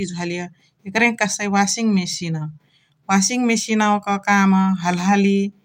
चिजु हलिय एकरही के कह्सइ वासिङ मसिन । वासिङ मसिनवा क काम हल्हाली